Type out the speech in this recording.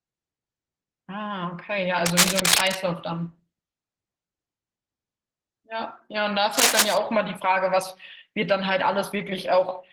Ah, okay, ja, also wie so ein Kreislauf dann. Ja, ja, und da ist halt dann ja auch immer die Frage, was wird dann halt alles wirklich auch